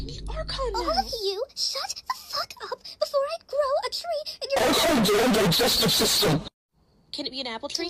changed Archon now? All of you, shut the fuck up before I grow a tree in your- I can't digestive system! Can it be an apple tree? Can